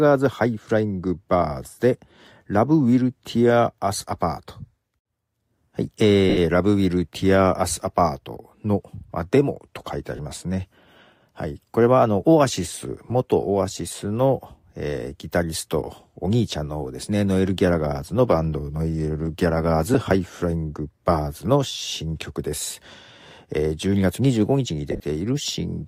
ガーズ・ハイ・フライング・バーズで、Love Will Tear Us Apart。はい、えー、Love Will Tear Us Apart の、あ、デモと書いてありますね。はい。これはあの、オアシス、元オアシスの、えー、ギタリスト、お兄ちゃんの方ですね、ノエル・ギャラガーズのバンド、ノエル・ギャラガーズ・ハイ・フライング・バーズの新曲です。えー、12月25日に出ている新